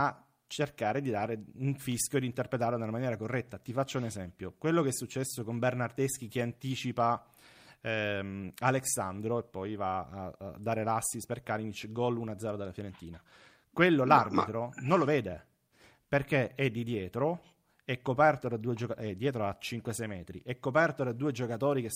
a cercare di dare un fischio e di interpretarlo nella maniera corretta. Ti faccio un esempio. Quello che è successo con Bernardeschi che anticipa ehm, Alexandro e poi va a, a dare l'assist per Kalinic, gol 1-0 dalla Fiorentina. Quello l'arbitro non lo vede perché è di dietro, è coperto da due giocatori, è dietro a 5-6 metri, è coperto da due giocatori che